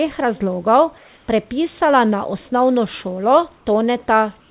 dveh razlogov prepisala na osnovno šolo Toneta